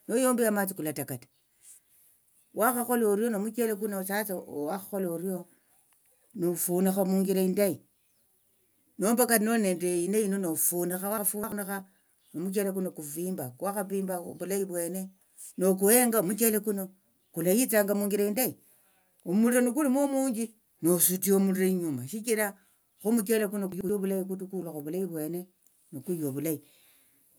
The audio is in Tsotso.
noyombia amatsi kulatakata wakhakhola orio nomuchele kuno sasa wakhola orio nofunikha munjira indayi nomba kata noli nende ine yino nofunikha wakhafunikha nomuchele kufimba kwakhafimba ovulayi vwene nokuhenga omuchele kuno kulahitsanga munjira indayi omuliro nikulimo omunji nosutia omuliro inyuma shichira khomuchele kuno kuye ovulayi kutukhulukha ovulayi vwene nikuya ovulayi